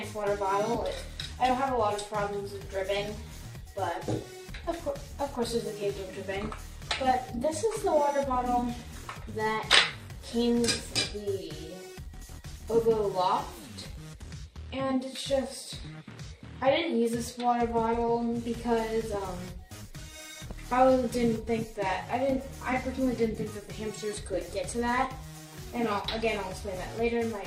nice water bottle. It, I don't have a lot of problems with dripping, but of, course, of course there's a cage of dripping. But this is the water bottle that came with the Ovo Loft and it's just, I didn't use this water bottle because um, I didn't think that, I didn't, I personally didn't think that the hamsters could get to that. And I'll, again, I'll explain that later in my